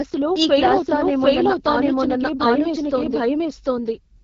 ఈ క్లాసులో ఫెయిల్ అవుతానేమోనన్న ఆలోచనకే భయమేస్తోంది.